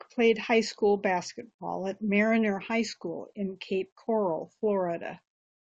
played high school basketball at Mariner High School, in Cape Coral, Florida.